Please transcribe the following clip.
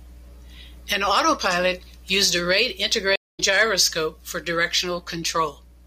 An autopilot used a Rate integrating gyroscope for directional control.